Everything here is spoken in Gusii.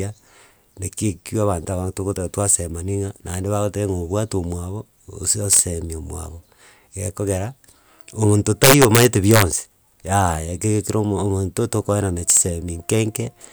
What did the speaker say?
naki ekio abanto abange togotaka twasemani ng'a naende bagoteba ng'a obwate omwabo, ose osemi omwabo egekogera, monto taiyo omayete bionsi, yaya ke kera omo omonto, tokoenana chisemi nke nke